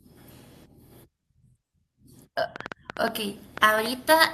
Ok, ahorita